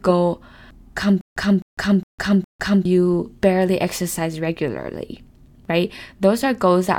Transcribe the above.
go compete you barely exercise regularly, right? Those are goals that